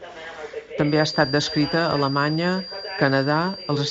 També ha estat descrita a Alemanya, Canadà, els